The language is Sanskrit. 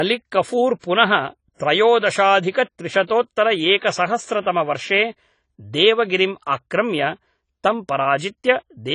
मलिक् कफूर् पुनः त्रयोदशाधिकत्रिशतोत्तरएकसहस्रतमवर्षे देवगिरिम् आक्रम्य, तं पराजित्य